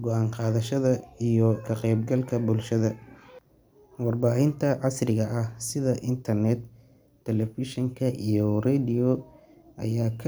go'aan qaadashada iyo ka qeybgalka bulshada. Warbaahinta casriga ah sida internet, telefishinka, iyo radio ayaa ka